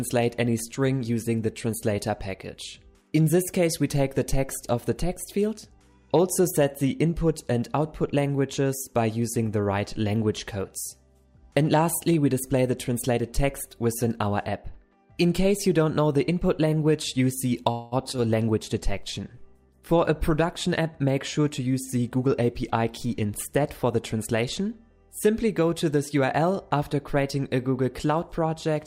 translate any string using the translator package. In this case, we take the text of the text field. Also set the input and output languages by using the right language codes. And lastly, we display the translated text within our app. In case you don't know the input language, use the Auto Language Detection. For a production app, make sure to use the Google API key instead for the translation. Simply go to this URL after creating a Google Cloud project,